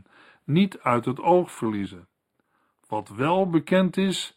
niet uit het oog verliezen. Wat wel bekend is,